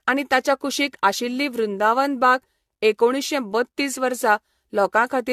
आनी ताच्या कुशीक आशिल्ली वृंदावन बाग एकुणीशें बत्तीस वर्सा लोकांखातीर